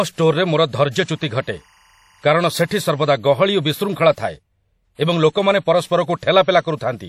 ଷ୍ଟୋରରେ ମୋର ଧୈର୍ଯ୍ୟଚ୍ୟୁତି ଘଟେ, କାରଣ ସେଠି ସର୍ବଦା ଗହଳି ଓ ବିଶୃଙ୍ଖଳା ଥାଏ, ଏବଂ ଲୋକମାନେ ପରସ୍ପରକୁ ଠେଲାପେଲା କରୁଥାନ୍ତି।